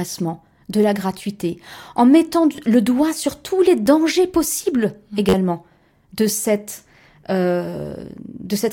de la gratuité, en mettant le doigt sur tous les dangers possibles mmh. également de cette, euh, de cette